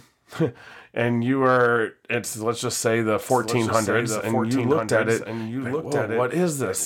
and you are it's let's just say the 1400s and you looked at it you'd be like whoa what is this